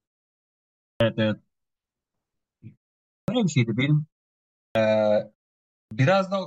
Evet, evet. Böyle bir şeydi benim. biraz da